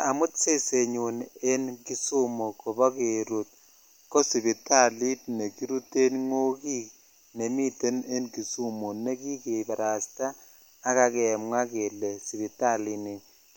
amut sesenyun en kisumu kobo kerut ko sipitalit nekiruten ngokik ne miten en kisum ne kikibarasta ak kemwa kele sipitalini